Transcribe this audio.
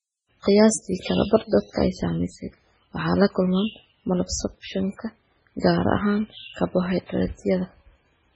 Qiyaastii kala badh dadka ay saamaysay waxay la kulmaan malabsorptionka, gaar ahaan karbohaydraytyada.